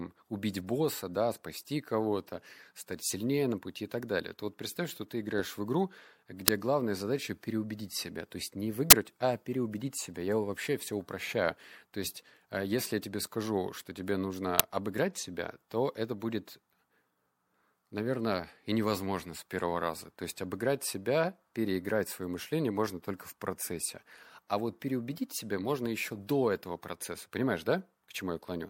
убить босса, да, спасти кого-то, стать сильнее на пути и так далее. То вот представь, что ты играешь в игру, где главная задача переубедить себя. То есть не выиграть, а переубедить себя. Я вообще все упрощаю. То есть э, если я тебе скажу, что тебе нужно обыграть себя, то это будет наверное, и невозможно с первого раза. То есть обыграть себя, переиграть свое мышление можно только в процессе. А вот переубедить себя можно еще до этого процесса. Понимаешь, да? К чему я клоню?